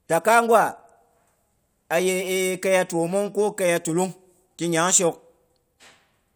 ta ka gwa, aye e kaya twomong ko kuma kaya tullung, ki nyang shok,